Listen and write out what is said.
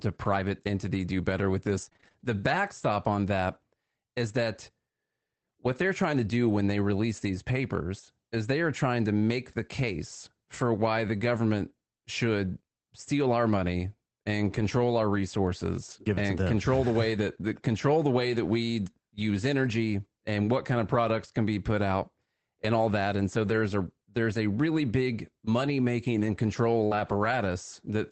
a private entity do better with this? The backstop on that is that what they're trying to do when they release these papers is they are trying to make the case for why the government should steal our money and control our resources Give it and to them. control the way that the, control the way that we use energy and what kind of products can be put out and all that and so there's a there's a really big money making and control apparatus that